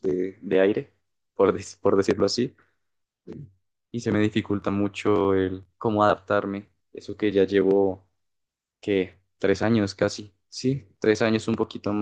de, de aire, por, dec- por decirlo así, y se me dificulta mucho el cómo adaptarme. Eso que ya llevo, que tres años casi, sí, tres años, un poquito